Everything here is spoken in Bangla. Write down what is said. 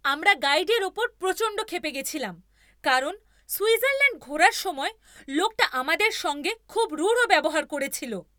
আমরা গাইডের ওপর প্রচণ্ড ক্ষেপে গেছিলাম, কারণ সুইজারল্যাণ্ড ঘোরার সময়, লোকটা আমাদের সঙ্গে খুব রূঢ় ব্যবহার করেছিল।